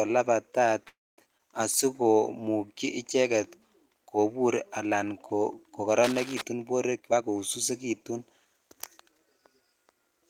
kolabatat asikomujyi icheket kobur al kokoronetun borwek chwak koususekitun